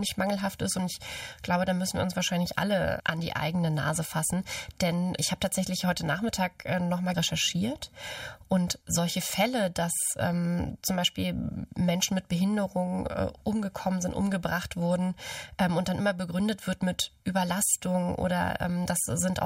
ziemlich mangelhaft ist. Und ich glaube, da müssen wir uns wahrscheinlich alle an die eigene Nase fassen. Denn ich habe tatsächlich heute Nachmittag äh, nochmal recherchiert und solche Fälle, dass ähm, zum Beispiel Menschen mit Behinderung äh, umgekommen sind, umgebracht wurden ähm, und dann immer begründet wird mit Überlastung oder ähm, das sind